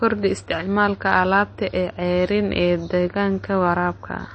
Kordhi isticmaalka alaabta ceeriin ee deegaanka ee waraabka.